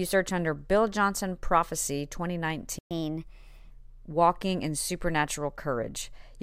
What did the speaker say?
you search under Bill Johnson Prophecy 2019 Walking in Supernatural Courage, you